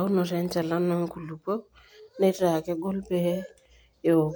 elaunoto enchalan oo nkulupuok neitaa kegol pee eouk